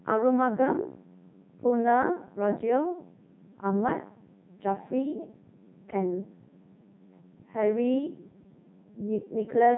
Arumugam Ponnu Rajah Ahmad Jaafar and Henry Nicholas